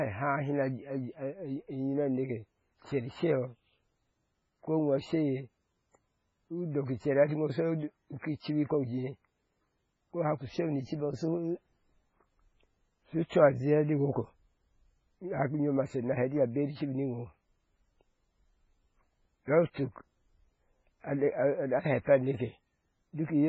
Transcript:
hɛ há shina an an an anyi na neke cer sheyɔ ko uwhe usheye udɔki cer eti sheŋo ni cibi ŋo shuu shutua zhea ni worko haku nyom aser na hɛati iye beri cibi niŋo yɔi tuk an a a na hepa neke duk a